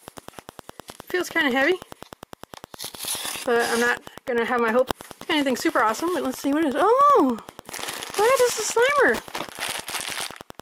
Feels kind of heavy, but I'm not going to have my hopes anything super awesome. But let's see what it is. Oh! Look at this is Slimer!